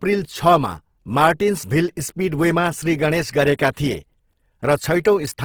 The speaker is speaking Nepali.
अप्रिल छमा मार्टिन्सभिल स्पिडवेमा श्रीगणेश गरेका थिए र छैटौँ